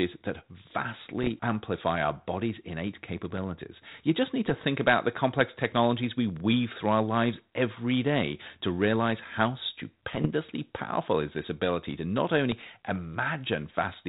that vastly amplify our body's innate capabilities. You just need to think about the complex technologies we weave through our lives every day to realize how stupendously powerful is this ability to not only imagine vastly